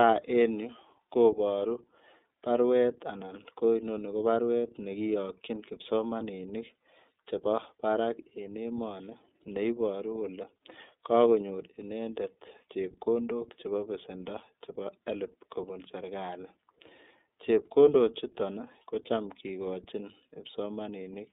en Yuu kobaruu baruet anan inonii ko baruet nekiyakyiin kipsomaninik che bo Barak en emanii che ibaruu kole kakonyoor inendet chepkondook che bo besendo chebo []HELB[] kobuun serikali chepkondook chutoon ii ko chaam kigochiin kipsomaninik